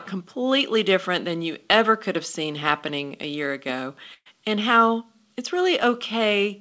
completely different than you ever could have seen happening a year ago, and how it's really okay